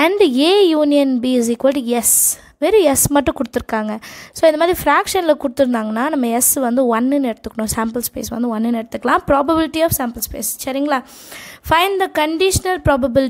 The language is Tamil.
and A union B is equal to S வெறும் எஸ் மட்டும் கொடுத்துருக்காங்க ஸோ இந்த மாதிரி ஃப்ராக்ஷனில் கொடுத்துருந்தாங்கன்னா நம்ம எஸ் வந்து ஒன்றுன்னு எடுத்துக்கணும் சாம்பிள் ஸ்பேஸ் வந்து ஒன்றுன்னு எடுத்துக்கலாம் ப்ராபபிலிட்டி ஆஃப் சாம்பிள் ஸ்பேஸ் சரிங்களா ஃபைன் த கண்டிஷ்னல் ப்ராபபிலிட்டி